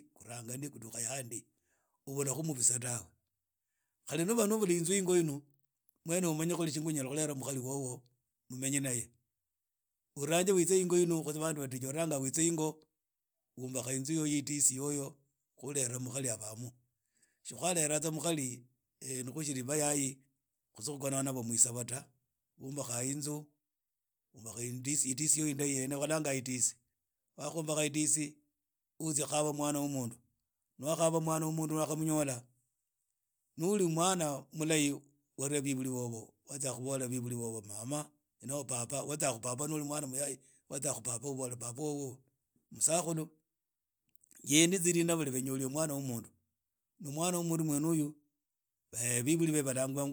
khutanga ndi khudukha ndi obula khumubisa tawe khali ni uba ubula inzu ingo ino mwne umanye tsi khumanya umenye naye uranje utsi ingo inu wombakha inzu yoyo idisi yoyo khu ulerha mukhari abamu tsi ukalera tsa mukhari utsa ukhona naye mwitsaba ta wumbakha inzu wumbakha idisi wakhaumbakha idisi uleta mwana wo mundu ni wakhakhaba mwana wo mundu ni wakhanyola ni uli mwana mulahi watsia khubola bibuli bobo maama inoho baba. noli mwana muyayim watsia khu baba wobo musakhulu njendi nyole mwana wo mundu na mwan wa mundu wene uyu bibuli bebe balangagwa